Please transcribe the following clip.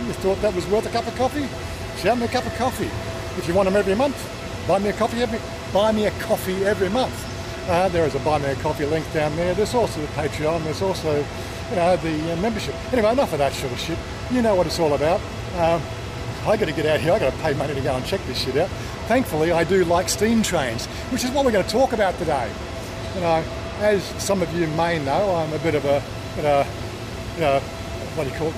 you thought that was worth a cup of coffee, shout me a cup of coffee. If you want them every month, buy me a coffee every buy me a coffee every month. Uh, there is a buy me a coffee link down there. There's also the Patreon. There's also you know, the uh, membership. Anyway, enough of that sort of shit. You know what it's all about. Um, I got to get out here. I got to pay money to go and check this shit out. Thankfully, I do like steam trains, which is what we're going to talk about today. You know, as some of you may know, I'm a bit of a you know, you know what do you call it,